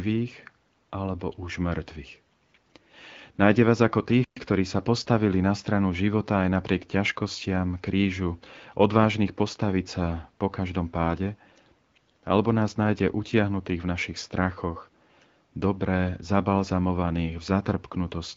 živých alebo už mŕtvych. Nájde vás ako tých, ktorí sa postavili na stranu života aj napriek ťažkostiam, krížu, odvážnych postaviť sa po každom páde, alebo nás nájde utiahnutých v našich strachoch, dobré zabalzamovaných v zatrpknutosti